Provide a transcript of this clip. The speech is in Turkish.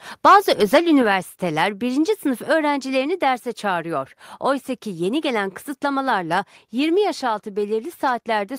Bazı özel üniversiteler birinci sınıf öğrencilerini derse çağırıyor. Oysa ki yeni gelen kısıtlamalarla 20 yaş altı belirli saatlerde